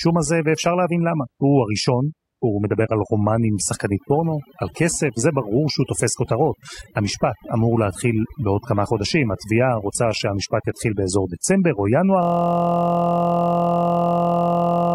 הזה, ואפשר להבין למה. הוא הראשון, הוא מדבר על רומן עם שחקנית פורנו, על כסף, זה ברור שהוא תופס כותרות. המשפט אמור להתחיל בעוד כמה חודשים, התביעה רוצה שהמשפט יתחיל באזור דצמבר או ינואר,